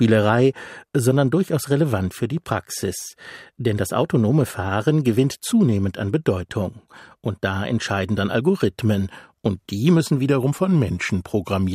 Spielerei, sondern durchaus relevant für die Praxis. Denn das autonome Fahren gewinnt zunehmend an Bedeutung. Und da entscheiden dann Algorithmen. Und die müssen wiederum von Menschen programmiert